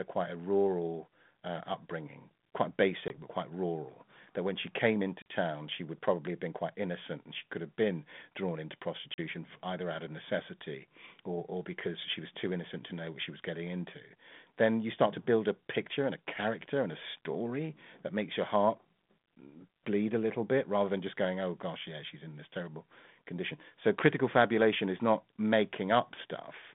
a quite a rural uh, upbringing, quite basic but quite rural. That when she came into town, she would probably have been quite innocent and she could have been drawn into prostitution either out of necessity or, or because she was too innocent to know what she was getting into. Then you start to build a picture and a character and a story that makes your heart bleed a little bit rather than just going, oh gosh, yeah, she's in this terrible condition. So critical fabulation is not making up stuff,